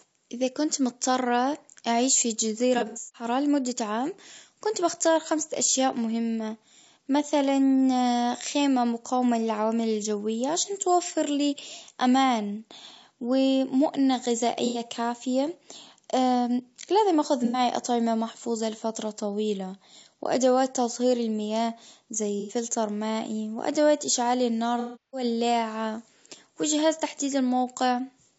اذا كنت مضطرة اعيش في جزيرة بالصحراء لمدة عام كنت بختار خمسة اشياء مهمة مثلا خيمة مقاومة للعوامل الجوية عشان توفر لي امان ومؤنة غذائية كافية لازم اخذ معي اطعمة محفوظة لفترة طويلة وادوات تصطهير المياه زي فلتر مائي وادوات اشعال النار ولاعة وجهاز تحديد الموقع.